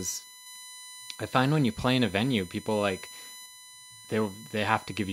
is i find when you play in a venue people like they they have to give